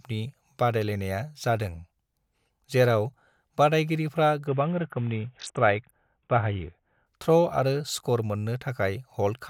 बादायलायनाया जादों, जेराव बादायगिरिफ्रा गोबां रोखोमनि स्ट्राइक बाहायो- थ्र' आरो स्क'र मोन्नो थाखाय हल्द